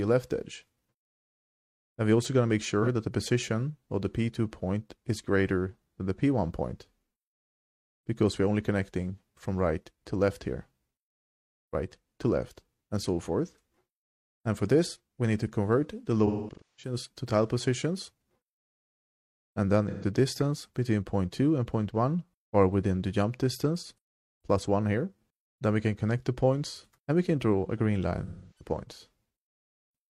a left edge. And we're also going to make sure that the position of the P2 point is greater than the P1 point, because we're only connecting from right to left here, right to left, and so forth. And for this, we need to convert the local positions to tile positions. And then the distance between point 2 and point 1 are within the jump distance, plus 1 here, then we can connect the points and we can draw a green line points.